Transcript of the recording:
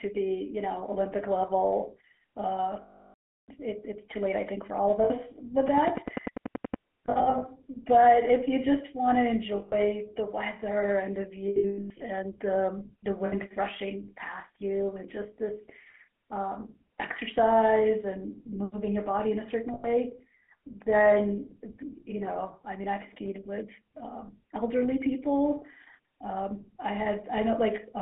to be, you know, Olympic level. Uh, it, it's too late, I think, for all of us with that. Um, but if you just want to enjoy the weather and the views and um, the wind rushing past you and just this um, exercise and moving your body in a certain way, then, you know, I mean, I've skied with um, elderly people. Um, I had, I know, like